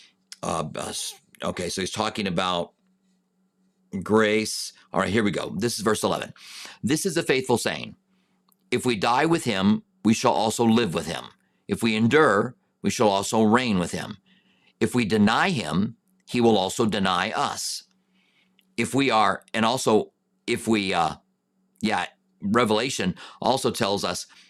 uh, okay, so he's talking about grace all right, here we go. This is verse 11. This is a faithful saying If we die with him, we shall also live with him. If we endure, we shall also reign with him. If we deny him, he will also deny us. If we are, and also if we, uh, yeah, Revelation also tells us